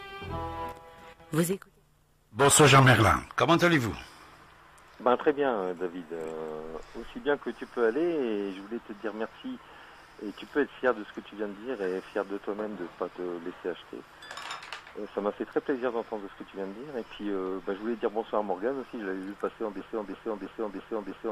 Bonsoir Jean Merlin, comment allez-vous ben, Très bien euh, David, euh, aussi bien que tu peux aller et je voulais te dire merci. Et tu peux être fier de ce que tu viens de dire et fier de toi-même de ne pas te laisser acheter. Euh, ça m'a fait très plaisir d'entendre ce que tu viens de dire. Et puis, euh, bah, je voulais dire bonsoir à Morgane aussi. Je l'avais vu passer en début